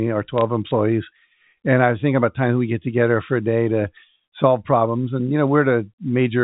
our 12 employees, and I was thinking about times we get together for a day to solve problems. And, you know, we're at a major